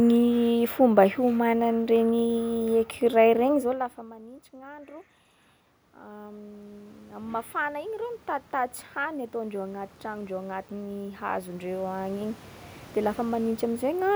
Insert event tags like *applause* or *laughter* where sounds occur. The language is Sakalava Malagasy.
Gny fomba hiomanan’regny écureuil regny zao lafa manintsy gn'andro, *hesitation* amy mafana iny reo mitatitatitsy hany ataondreo agnaty tranondreo agnatin’ny hazondreo agny iny. De lafa manintsy am’zay